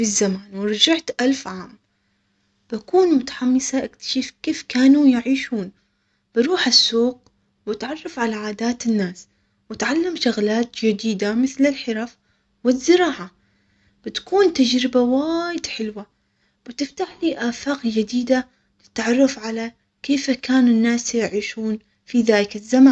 بالزمن ورجعت الف عام بكون متحمسة اكتشف كيف كانوا يعيشون بروح السوق واتعرف على عادات الناس واتعلم شغلات جديدة مثل الحرف والزراعة بتكون تجربة وايد حلوة وتفتح لي افاق جديدة للتعرف على كيف كان الناس يعيشون في ذاك الزمان.